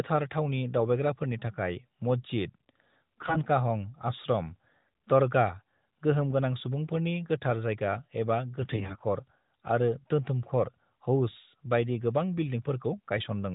गोथार थावनि दावबायग्राफोरनि थाखाय मस्जिद, खानकाहं (आश्रम), दरगाह (गोहोम गोनां सुबुंफोरनि गोथार जायगा एबा गोथै हाखर) आरो दोनथुमखर (हौज) बायदि गोबां बिलडिंफोरखौ गायसनदोंमोन।